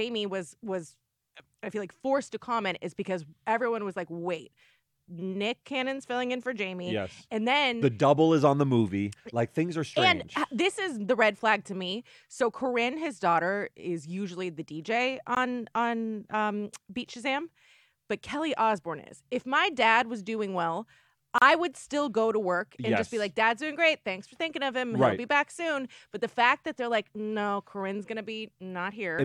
Jamie was was I feel like forced to comment is because everyone was like, wait. Nick Cannon's filling in for Jamie. Yes. And then the double is on the movie. Like things are strange. And this is the red flag to me. So Corinne, his daughter, is usually the DJ on on um, Beat Shazam, but Kelly Osbourne is. If my dad was doing well, I would still go to work and yes. just be like, Dad's doing great. Thanks for thinking of him. Right. He'll be back soon. But the fact that they're like, no, Corinne's going to be not here. It